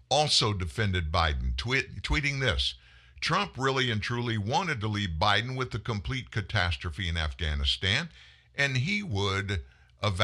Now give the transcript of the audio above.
also defended Biden, tweet, tweeting this Trump really and truly wanted to leave Biden with the complete catastrophe in Afghanistan, and he would